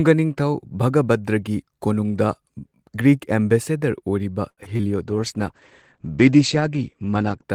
ꯅꯤꯡꯊꯧ ꯚꯒꯚꯗ꯭ꯔꯒꯤ ꯀꯣꯅꯨꯡꯗ ꯒ꯭ꯔꯤꯛ ꯑꯦꯝꯕꯦꯁꯦꯗꯔ ꯑꯣꯏꯔꯤꯕ ꯍꯦꯂꯤꯑꯣꯗꯣꯔꯁꯅ ꯕꯤꯗꯤꯁꯥꯒꯤ ꯃꯅꯥꯛꯇ